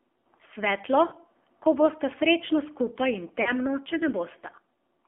Svetlo, ko bosta srečno skupaj in temno, če ne bosta.